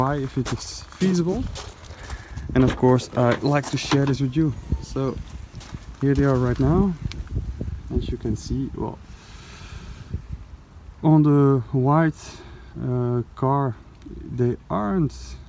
try if it is feasible and of course I'd like to share this with you so here they are right now as you can see well on the white uh, car they aren't